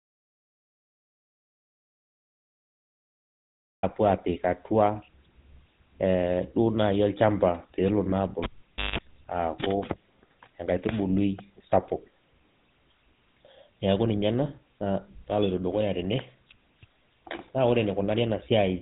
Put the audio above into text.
apuo aapik atua, eh duo naji olshamba pee elo duo abulu aaku enkatubului sapuk. Neeku ninye ena naloito dukuya tene. Naa ore enikunari ena siai